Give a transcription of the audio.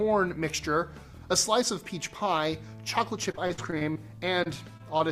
corn mixture, a slice of peach pie, chocolate chip ice cream, and,